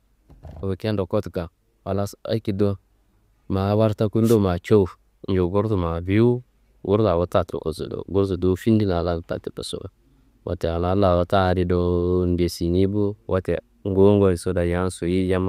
wikendo kotuka akedo ma habar takunudo ma cuwu nju gursu ma fiwu gursa wu ta tacu kosodo. Gursu dufu findi alan taca kosodo, watte ana larro ta adi dowo ngesni bo. Watte ngowon koyi sudan yam soyi, yammawa